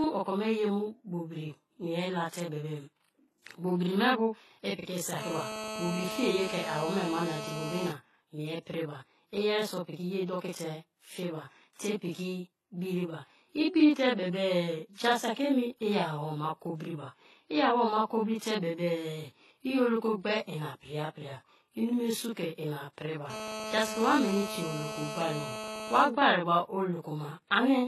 okome yrim bobiri mie late be be bo bri me bu ipiki sakiba, bobri fie ye ke awome mana dibo bena mie pri ba; iyreriso piki yei doki te fieba te ipiki biriba, i biri te bebe ja saki emi i awo ma kobri ba, i awoma kobri te be be, i oloko gbee ina prie prie i nume su ke ina pri bai ja saki wa mani tieoloko gbee mo? Wa gba be oloko má ani